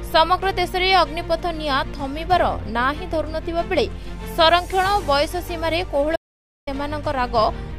ସମଗ୍ର ଦେଶରେ ଅଗ୍ନିପଥ ନିଆଁ ଥମିବାର ନାଁ ହିଁ ଧରୁନଥିବା ବେଳେ ସଂରକ୍ଷଣ ବୟସ ସୀମାରେ କୋହଳ ସେମାନଙ୍କ ରାଗ